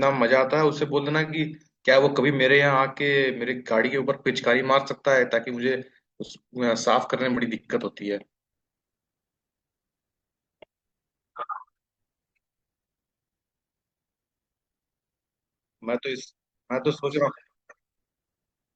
मजा आता है उससे बोल देना कि क्या वो कभी मेरे यहाँ आके मेरी गाड़ी के ऊपर पिचकारी मार सकता है ताकि मुझे उस साफ करने में बड़ी दिक्कत होती है मैं तो इस मैं तो सोच रहा हूँ